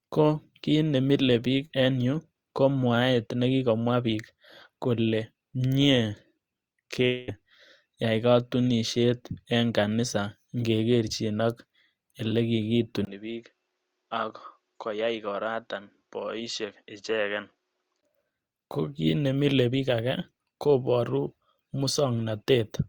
ko kit nemile bik en yuu ko mwaet nekikomwaa bik kole mie keyai kotunishet en kanisa ikegerjin ak elekikituni bik ak koyaai igoratok boishek ichegen, ko kiit nemile biik agee koboruu muswoknotet